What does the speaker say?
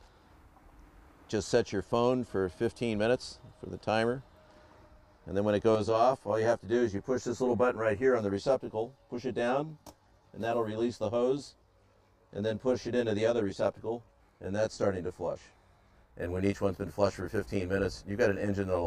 Just set your phone for 15 minutes for the timer and then when it goes off all you have to do is you push this little button right here on the receptacle, push it down and that'll release the hose and then push it into the other receptacle and that's starting to flush. And when each one's been flushed for 15 minutes, you've got an engine that'll